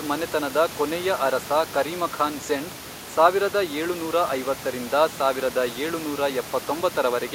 ಮನೆತನದ ಕೊನೆಯ ಅರಸ ಕರೀಮಖಾನ್ ಝೆಂಡ್ ಸಾವಿರದ ಏಳುನೂರ ಐವತ್ತರಿಂದ ಸಾವಿರದ ಏಳುನೂರ ಎಪ್ಪತ್ತೊಂಬತ್ತರವರೆಗೆ